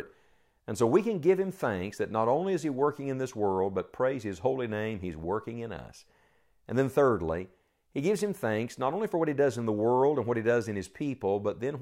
and so we can give Him thanks that not only is He working in this world, but praise His holy name, He's working in us. And then, thirdly, He gives Him thanks not only for what He does in the world and what He does in His people, but then